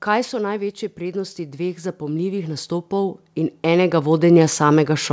Kaj so največje prednosti dveh zapomljivih nastopov in enega vodenja samega šova?